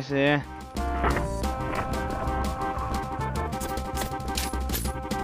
ey.